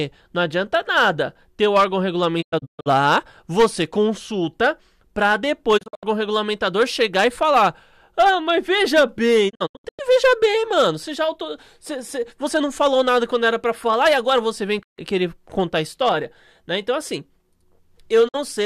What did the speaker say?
Não adianta nada ter o órgão regulamentador lá, você consulta, para depois o órgão regulamentador chegar e falar. Ah, mas veja bem. Não, não tem veja bem, mano. Você já auto... Cê, cê... Você não falou nada quando era para falar e agora você vem querer contar a história? Né? Então, assim, eu não